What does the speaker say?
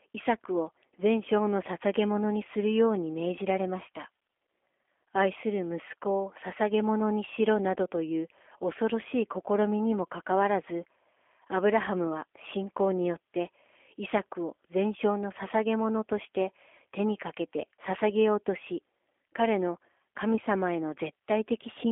イサクを全焼の捧げ物にするように命じられました。愛する息子を捧げ物にしろなどという恐ろしい試みにもかかわらず、アブラハムは信仰によってイサクを全焼の捧げ物として手にかけて捧げようとし、彼の神様への絶対的信